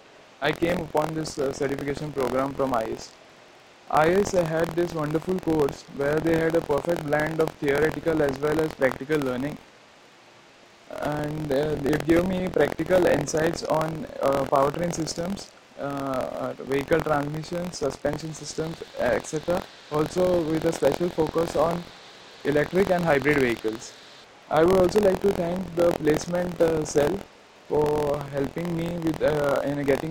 I came upon this uh, certification program from IS. IS had this wonderful course where they had a perfect blend of theoretical as well as practical learning. And uh, it gave me practical insights on uh, powertrain systems, uh, vehicle transmissions, suspension systems, etc. Also, with a special focus on electric and hybrid vehicles. I would also like to thank the placement uh, cell for helping me with uh, in getting